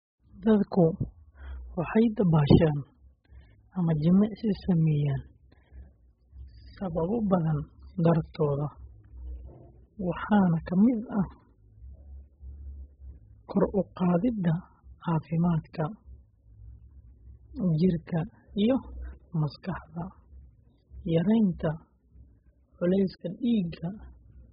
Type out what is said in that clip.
Dadka waxay dabaashaan ama jimicsi sameeyaan sababo badan dartood, waxaana ka mid ah kor u qaadida caafimaadka jirka iyo maskaxda, yareynta culayska dhiigga,